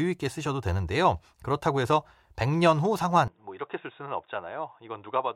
있게 쓰셔도 되는데요. 그렇다고 해서 100년 후 상환 뭐 이렇게 쓸 수는 없잖아요. 이건 누가